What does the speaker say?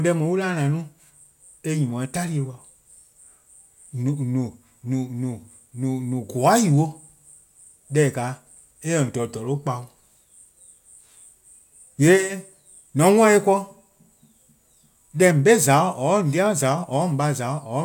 'da :an no-a eh nyni-: 'yi 'tali-eh dih 'o, :on no :goba'-yu: 'o, deh :daa en ne-: :on :dha :dhorno' kpa 'o. :yee' :mor :on 'worn-dih ken-dih, deh :on 'be :za-', or an 'de-di :za-', :or :on :baa' :za-', or